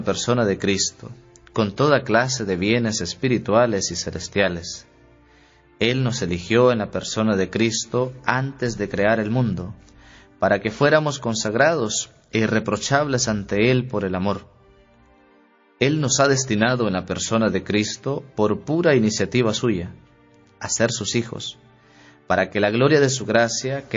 persona de Cristo, con toda clase de bienes espirituales y celestiales. Él nos eligió en la persona de Cristo antes de crear el mundo, para que fuéramos consagrados e irreprochables ante Él por el amor. Él nos ha destinado en la persona de Cristo, por pura iniciativa suya, a ser sus hijos, para que la gloria de su gracia, que